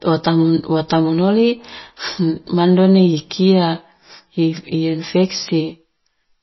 wa wa tamun oli mandoni i kia i- i- infeksi